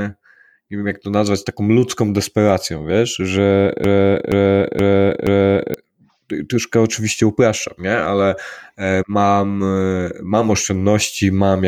e, nie wiem jak to nazwać, taką ludzką desperacją, wiesz, że e, troszkę oczywiście upraszczam, nie? ale mam, mam oszczędności, mam